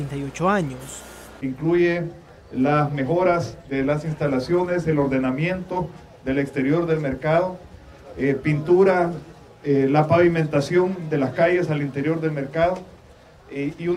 38 años. Incluye las mejoras de las instalaciones, el ordenamiento del exterior del mercado, eh, pintura, eh, la pavimentación de las calles al interior del mercado eh, y una